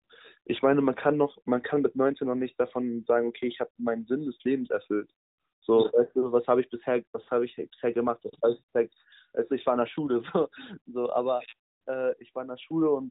Ich meine, man kann noch, man kann mit 19 noch nicht davon sagen, okay, ich habe meinen Sinn des Lebens erfüllt. So, weißt du, was habe ich bisher, was habe ich bisher gemacht, was habe ich bisher, also ich war in der Schule, so, so aber äh, ich war in der Schule und